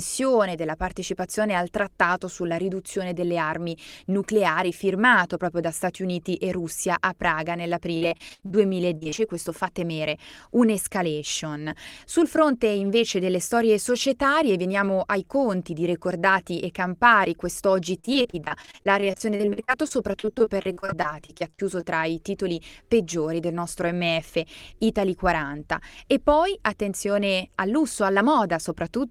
sospensione della partecipazione al trattato sulla riduzione delle armi armi nucleari firmato proprio da Stati Uniti e Russia a Praga nell'aprile 2010 e questo fa temere un'escalation. Sul fronte invece delle storie societarie veniamo ai conti di Ricordati e Campari, quest'oggi tiepida la reazione del mercato soprattutto per Ricordati che ha chiuso tra i titoli peggiori del nostro MF Italy 40 e poi attenzione al lusso, alla moda soprattutto